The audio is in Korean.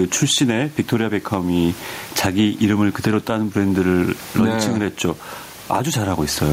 출신의 빅토리아 베컴이 자기 이름을 그대로 딴 브랜드를 런칭을 네. 했죠. 아주 잘하고 있어요.